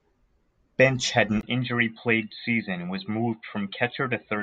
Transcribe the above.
Bench had an injury plagued season and was moved from catcher to third